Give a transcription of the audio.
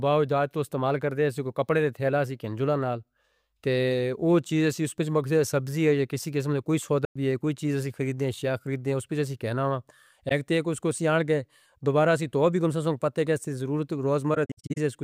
اباؤ جداد تو استعمال کرتے ہیں اس کو کپڑے دے تھیلہ سے کنجلا نال تے اوہ چیز اس تے اس پچ مقصد ہے سبزی ہے یا کسی قسم دے کوئی سودا بھی ہے کوئی چیز اس تے خریدیں شیعہ خریدیں اس پچ اس تے کہنا نا ایک تے اس کو اسی آنگ گئے دوبارہ اسی توہ بھی کم سے ہم کو پتے کہ اس تے ضرورت ایک روزمرہ دی چیز ہے اس کو